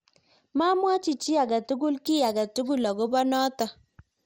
mamwochi chii age tugul ky age tugul akobo noto